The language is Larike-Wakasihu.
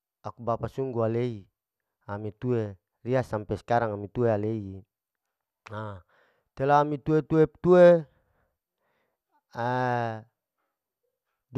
aku bapa sungguh alei, ami tue riya sampe skarang ami tue ale'i, setelah ami tue-tue-tue